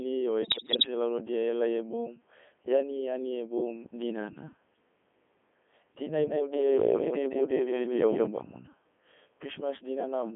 o edia bese lalodiai ehelai heboum, aniani hebou dinana. Dina iboudiai o holiday iboudiai beh dia unu bamona. Christmas dinana